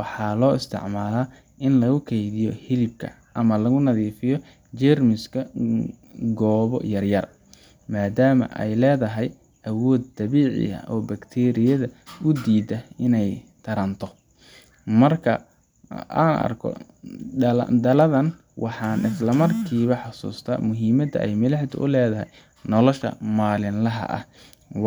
waxaa loo isticmaalaa in lagu keydiyo hilibka, ama lagu nadiifiyo jeermiska goobo yar yar, maadaama ay leedahay awood dabiici ah oo bakteeriyada u diida inay taranto. Markaan arko dhaladan, waxaan isla markiiba xusuustaa muhiimada ay milixdu u leedahay nolosha maalinlaha ah.